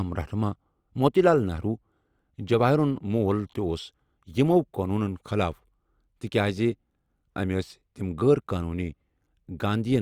اَہَم رَہنُما موتی لال نِہرو، جَواہرُن مول تہِ اوس یِمَو قونوٗنَن خٕلاف، تِکیٛازِ أمۍ ٲسۍ تِم غٲر قونوٗنی گانٛدھیَن